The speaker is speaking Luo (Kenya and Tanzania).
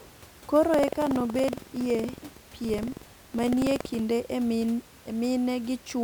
Koro eka nobedie piem manie kind e mine gi chuo